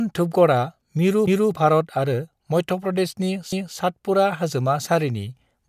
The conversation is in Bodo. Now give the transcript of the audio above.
धूपगढ़आ मिरु भारत आरो मध्य प्रदेशनि सातपुड़ा हाजोमा सारिनि